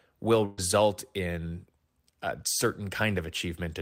will result in a certain kind of achievement